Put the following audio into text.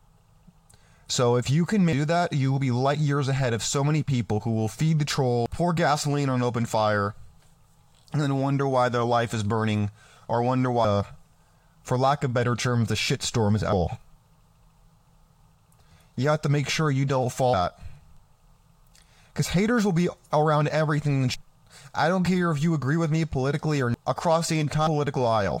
So if you can do that, you will be light years ahead of so many people who will feed the trolls pour gasoline on open fire, and then wonder why their life is burning, or wonder why uh, for lack of better term, the shitstorm is out control. You have to make sure you don't fall that. Because haters will be around everything that I don't care if you agree with me politically or across the entire political aisle.